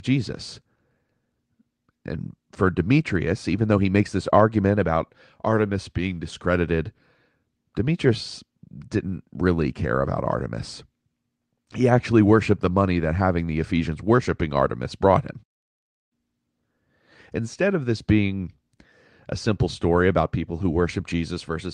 Jesus. And for Demetrius, even though he makes this argument about Artemis being discredited, Demetrius didn't really care about Artemis. He actually worshiped the money that having the Ephesians worshiping Artemis brought him. Instead of this being a simple story about people who worship Jesus versus